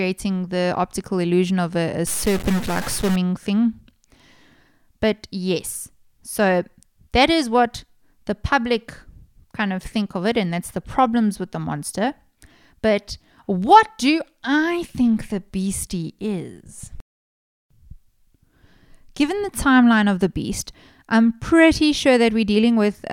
creating the optical illusion of a, a serpent like swimming thing. But yes, so that is what the public kind of think of it, and that's the problems with the monster. But what do I think the beastie is? given the timeline of the beast, I'm pretty sure that we're dealing with